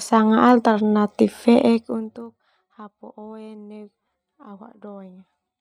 sanga alternatif feek untuk hapu oe neu au hadoe nga.